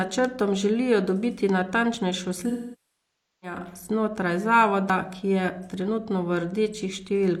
načrtom želijo dobiti natančnejšo znotraj zavoda, ki je trenutno v rdečih številkah.